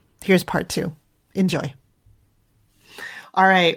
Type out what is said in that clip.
Here's part two. Enjoy. All right,